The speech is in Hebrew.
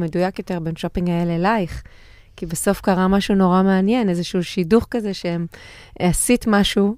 המדויק יותר בין שופינג האלה אלייך. כי בסוף קרה משהו נורא מעניין, איזשהו שידוך כזה שהם אה, עשית משהו